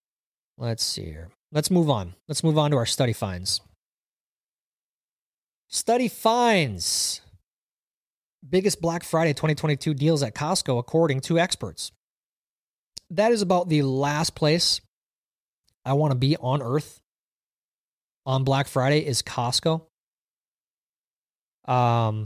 Let's see here. Let's move on. Let's move on to our study finds. Study finds. Biggest Black Friday 2022 deals at Costco, according to experts. That is about the last place I want to be on earth on Black Friday is Costco. Um,